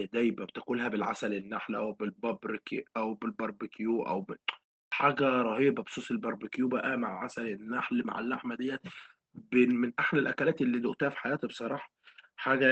دايبه بتاكلها بالعسل النحل او بالبابريكي او بالباربيكيو او ب... حاجه رهيبه بصوص الباربيكيو بقى مع عسل النحل مع اللحمه ديت بين- من احلى الاكلات اللي دقتها في حياتي بصراحه حاجه